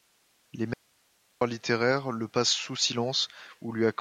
Les littéraire la passent sous silence ou lui